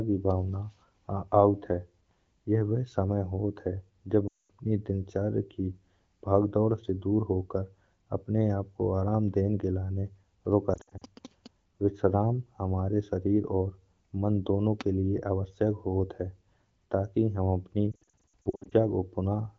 की भावना आउत है। यह वह समय होत है जब अपनी दिनचर्या की भागदौड़ से दूर होकर अपने आप को आराम देन के लिए रुकत है। विश्राम हमारे शरीर और मन दोनों के लिए आवश्यक होत है। ताकि हम अपनी ऊर्जा को पुनः